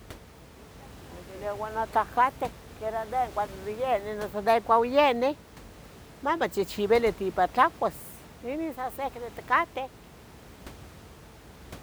notlahcuateh Uan notlahcuateh, de cuaoyenih mochihchivili nipan tlacuas nin sanse diticateh,